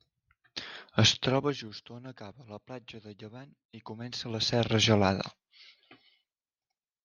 Es troba just on acaba la platja de Llevant i comença la Serra Gelada.